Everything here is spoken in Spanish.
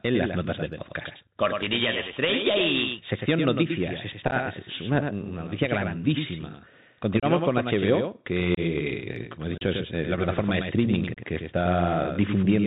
en las notas del podcast. Cortinilla de estrella y... Sección noticias. Esta es una, noticia grandísima. Continuamos con HBO, que, como he dicho es eh, la plataforma de streaming que está difundiendo